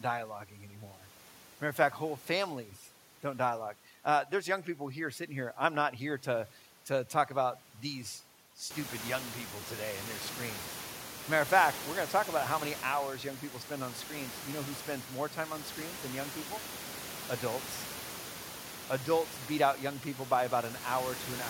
dialoguing anymore. Matter of fact, whole families don't dialogue. Uh, there's young people here sitting here. I'm not here to, to talk about these stupid young people today and their screens. Matter of fact, we're going to talk about how many hours young people spend on screens. You know who spends more time on screens than young people? adults. Adults beat out young people by about an hour to an